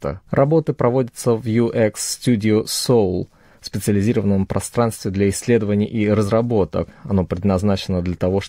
Работы проводятся в UX Studio Seoul, специализированном пространстве для исследований и разработок. Оно предназначено для того,